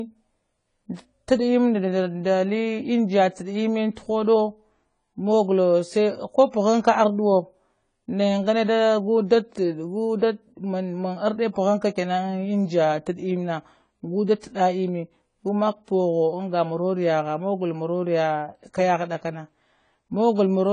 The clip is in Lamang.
taddl emmi ndaneɗe ndali engiya tadd emmi taddhoɗo mugulowo se koh pahanka arddowo mugulowo se koh pahanka ardɗowo naya nganede ka gu da tadd mann ardde phanka kenan an engiya taɗɗ emmna gu da taɗɗa emmi gumak pohowo anga maroriyaha mogul